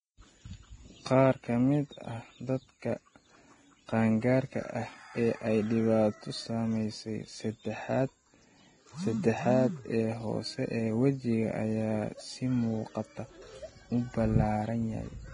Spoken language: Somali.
Qaar ka mid ah dadka qaangaarka ah ee ay dhibaatadu saameysey, saddexaad ee hoose ee wejiga ayaa si muuqata u ballaaranaya.